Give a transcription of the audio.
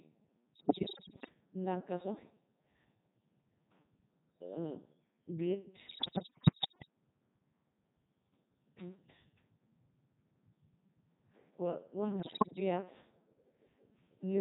min ndarkaso, déet déet wax naa goyaab,